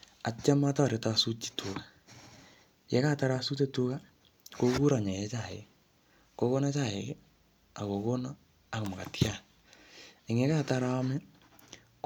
Atyam atoret asutchi tuga. Yekatar asute tuga, kokuro nyae chaik. Kokona chaik ak kokona ak mukatiat. Eng yekatar aame,